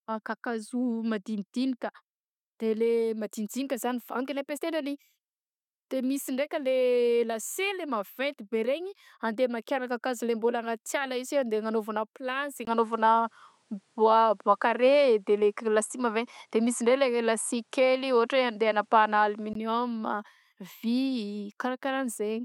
kakazo madinididinika de le madinidinika zany vangy ny ampesana an'iny de misy ndraiky lasia le maventy be regny andeha amakiagna kakazo le mbôla agnaty ala io si hoe ndeha agnaovana plansy agnanaovana boa boa kare de leg- lasia maventy de misy ndraiky le lasia kely ôhatra hoe andeha agnapahana aluminium a vy karakara an'zegny.